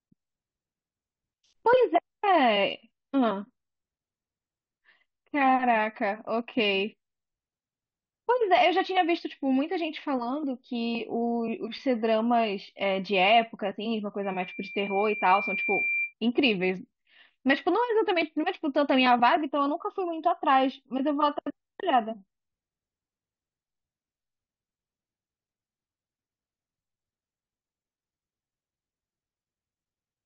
Pois é. Ah, caraca, ok. Pois é, eu já tinha visto, tipo, muita gente falando que o- os C-dramas é, de época, assim, uma coisa mais, tipo, de terror e tal, são, tipo, incríveis. Mas, tipo, não é exatamente, não é, tipo, tanto a minha vibe, então eu nunca fui muito atrás. Mas eu vou até dar uma olhada.